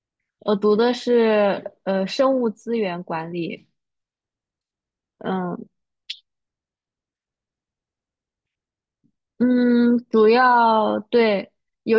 我读的是呃生物资源管理，嗯。嗯，主要对，有